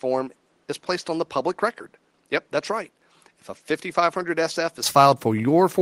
form is placed on the public record. Yep, that's right. If a 5500 SF is filed for your